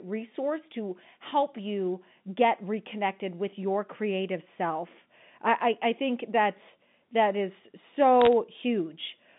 resource to help you get reconnected with your creative self. I, I, I think that's that is so huge.